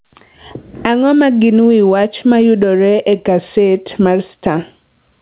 Ang’o ma gin wi wach ma yudore e gaset mar Star?